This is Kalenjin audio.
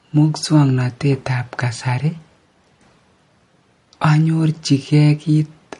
muswoknotete ab kasari anyorchigee kiit